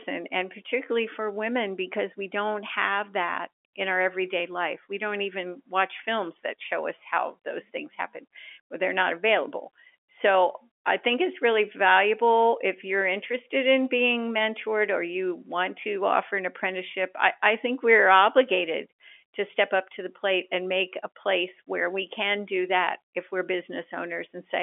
person, and particularly for women, because we don't have that in our everyday life. We don't even watch films that show us how those things happen, well, they're not available. So I think it's really valuable if you're interested in being mentored or you want to offer an apprenticeship. I, I think we're obligated to step up to the plate and make a place where we can do that if we're business owners and say,